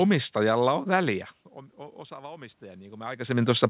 Omistajalla on väliä, osaava omistaja, niin kuin me aikaisemmin tuossa puhuttiin.